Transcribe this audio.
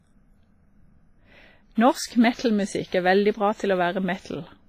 Norsk metalmusikk er veldig bra til å være metal.